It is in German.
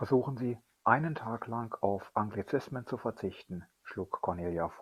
Versuchen Sie, einen Tag lang auf Anglizismen zu verzichten, schlug Cornelia